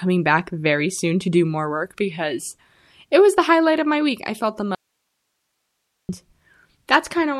coming back very soon to do more work because it was the highlight of my week. I felt the most And that's kind